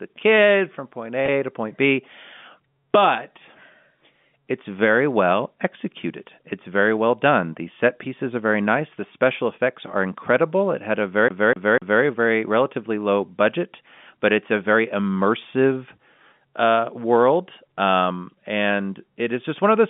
the kid from point A to point B. But it's very well executed. It's very well done. The set pieces are very nice. The special effects are incredible. It had a very, very relatively low budget, but it's a very immersive uh, world. Um, and it is just one of those